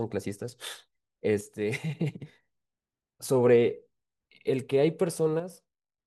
son clasistas. Este, sobre el que hay personas